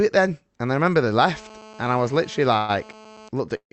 it then." And I remember they left, and I was literally like, looked